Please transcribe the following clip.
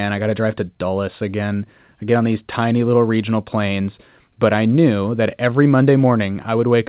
I got to drive to Dulles again. I get on these tiny little regional planes. But I knew that every Monday morning I would wake